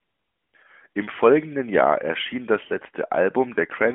Im folgenden Jahr erschien das letzte Album der